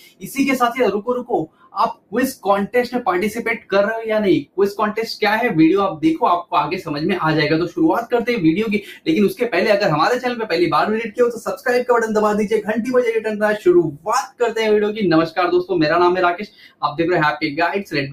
इसी के साथ ही रुको रुको आप क्विज कॉन्टेस्ट में पार्टिसिपेट कर रहे हो या नहीं क्विज कॉन्टेस्ट क्या है वीडियो आप देखो आपको आगे समझ में आ जाएगा तो शुरुआत करते हैं वीडियो की लेकिन उसके पहले अगर हमारे चैनल पे पहली बार विजिट किया हो तो सब्सक्राइब का बटन दबा दीजिए घंटी बजे टन रहा शुरुआत करते हैं वीडियो की नमस्कार दोस्तों मेरा नाम है राकेश आप देख रहे हैं हैप्पी गाइड्स लेट